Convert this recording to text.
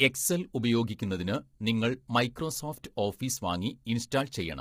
Excel ഉപയോഗിക്കുന്നതിന് നിങ്ങൾ Microsoft Office വാങ്ങി ഇൻസ്റ്റാൾ ചെയ്യണം.